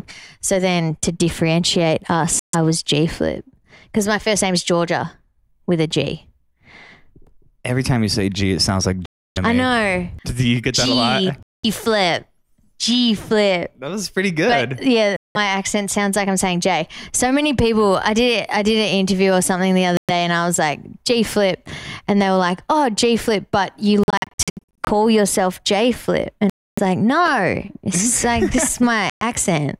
So then to differentiate us, I was G Flip because my first name's Georgia with a G. Every time you say G, it sounds like to me. I know. Do you get that G, a lot? Flip. G flip. That was pretty good. But yeah, my accent sounds like I'm saying J. So many people. I did I did an interview or something the other day, and I was like G flip, and they were like, "Oh, G flip," but you like to call yourself J flip, and like, "No, it's like this is my accent."